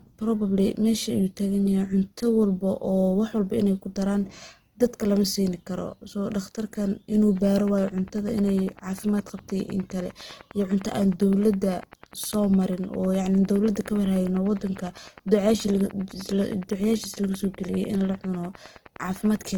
probably meesha ayuu taginaya cunto walbo oo wax walba inay ku daraan dadka la masiini karo. Soo dhaqtarkan inuu baarwaayo cuntada inay caafimaad qabtay in kale iyo cunto aan dawladda soo maran. Oo yaani dawlad ka war ah in wadanka ducaashiga lagu sugi galin in la xuno caafimaad